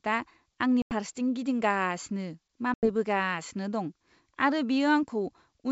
आंनि फारसेथिं गिदिंगासिनो मानबायबोगासिनो दं आरो बियो आंखौ